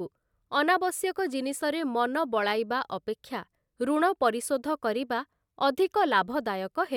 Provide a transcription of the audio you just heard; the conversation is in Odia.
ଅନାବଶ୍ୟକ ଜିନିଷରେ ମନ ବଳାଇବା ଅପେକ୍ଷା ଋଣ ପରିଶୋଧ କରିବା ଅଧିକ ଲାଭଦାୟକ